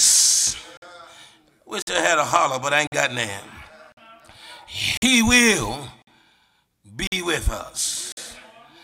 peace Wish I had a holler, but I ain't got none. He will be with us.